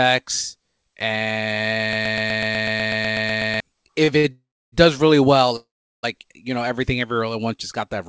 vfx and if it does really well like you know everything every all at once just got that